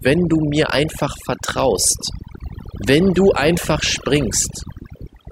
wenn du mir einfach vertraust, wenn du einfach springst,